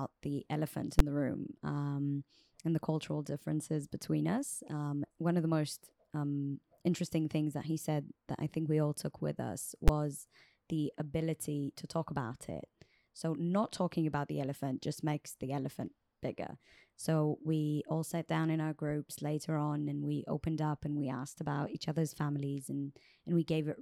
the elephant in the room um, and the cultural differences between us. Um, one of the most um, interesting things that he said that I think we all took with us was the ability to talk about it. So, not talking about the elephant just makes the elephant bigger. So, we all sat down in our groups later on and we opened up and we asked about each other's families and, and we gave it